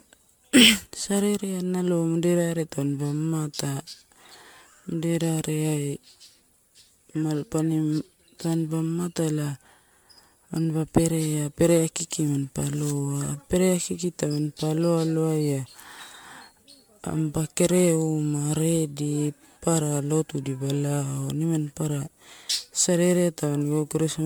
sarereai nalo moderarea tampa mamata, moderaeai tampa mamata ela mampa perea, perea kiki manpa aloa, perea kiki tampa aloaloaia, ampa kerema redi, papara lotu elipa lao, nimani papara sarereai tamani gogore gamani